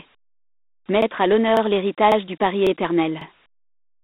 Mettre à l'honneur l'héritage du Paris éternel.